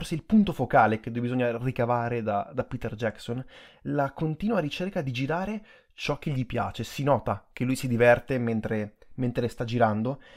forse il punto focale che bisogna ricavare da, da Peter Jackson, la continua ricerca di girare ciò che gli piace, si nota che lui si diverte mentre, mentre sta girando